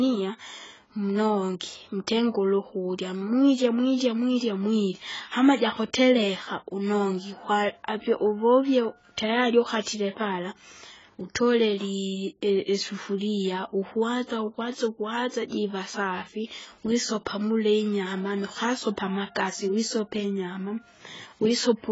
mnongi. Mtengure ukurya, mwirya mwirya mwirya mwirya, kama jakutereka, unongi, kwa apio uvovieu tayari ukatire pala utoleli i- isufuria, ukwaza ukwaza ukwaza jiva safi, wisopa mula inyama, nukasopa amakasi wisope inyama. Wisopa